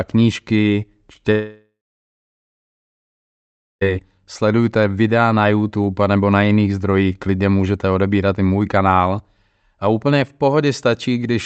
knížky, čtěte sledujte videa na YouTube nebo na jiných zdrojích, klidně můžete odebírat i můj kanál. A úplně v pohodě stačí, když